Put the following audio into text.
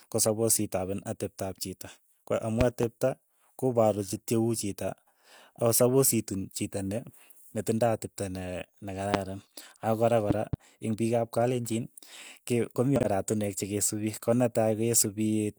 ko sapos itapen ateptop chito, kor amu atepto koparu chit che uu chito. ako sapos ituun chito ne- netindoi atepto ne nekararan. akorakora, ing' piik ap kalenjin, ke komii oratinwek chekesupi, konetai kesupi